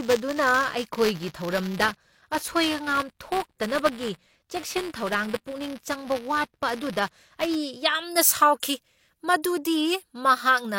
ꯁꯤꯜꯂꯤꯕꯗꯨꯅ ꯑꯩꯈꯣꯢꯒꯤ ꯊꯧꯔꯝꯗ ꯑꯁꯣꯢ ꯑꯉꯥꯝ ꯊꯣꯛꯇꯅꯕꯒꯤ ꯆꯦꯛꯁꯤꯟ ꯊꯧꯔꯥꯡꯗ ꯄꯨꯛꯅꯤꯡ ꯆꯪꯕ ꯋꯥꯠꯄ ꯑꯗꯨꯗ ꯑꯩ ꯌꯥꯝꯅ ꯁꯥꯎꯈꯤ꯫ ꯃꯗꯨꯗꯤ ꯃꯍꯥꯛꯅ